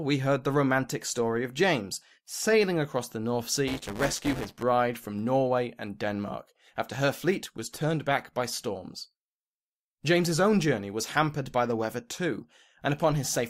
we heard the romantic story of James sailing across the North Sea to rescue his bride from Norway and Denmark after her fleet was turned back by storms. James's own journey was hampered by the weather too, and upon his safe